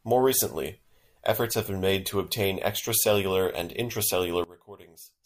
More recently, efforts have been made to obtain extracellular and intracellular recordings